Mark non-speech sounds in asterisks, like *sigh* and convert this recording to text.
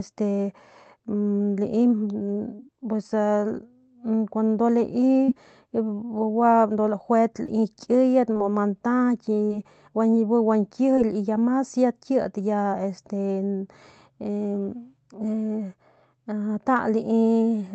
este pues a kun ndua lai lajuet kiyat ma ntaky bi gua ñkijily ya mas ya kit ya este *hesitation* ta lai